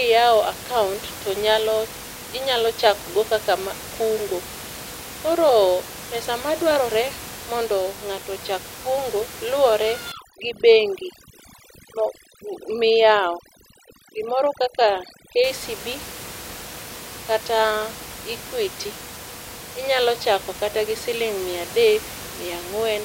makiyawo akaunt to nyalo inyalo chako go kaka ma kungo koro pesa madwarore mondo ng'ato ochak kungo luwore gi bengi mi miyawo .Gimoro kaka KCB kata Equity inyalo chako gi siling mia adek , mia ang'wen